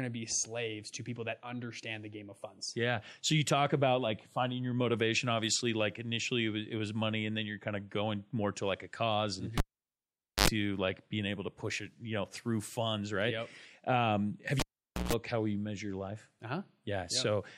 to be slaves to people that understand the game of funds. Yeah. So you talk about like finding your motivation. Obviously, like initially it was, it was money, and then you're kind of going more to like a cause and, to like being able to push it, you know, through funds, right? Yep. Um, have book How We Measure Your Life? Uh huh. Yeah. Yep. So